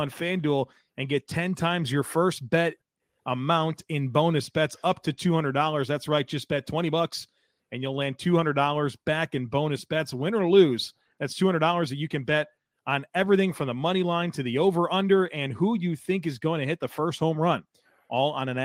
on FanDuel and get 10 times your first bet amount in bonus bets up to $200. That's right, just bet 20 bucks and you'll land $200 back in bonus bets. Win or lose, that's $200 that you can bet on everything from the money line to the over under and who you think is going to hit the first home run. All on an